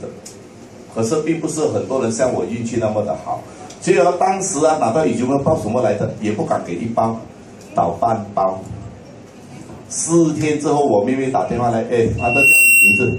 的，可是并不是很多人像我运气那么的好。所以当时啊，拿到乙醇包什么来的也不敢给一包，倒半包。四天之后我妹妹打电话来，哎，她都叫你名字？